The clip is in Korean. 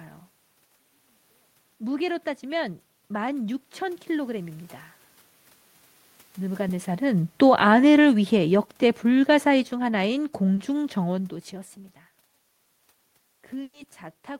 무게로 따지면 16,000kg입니다. 느부갓네살은 또 아내를 위해 역대 불가사의 중 하나인 공중 정원도 지었습니다. 금이 자타공인하는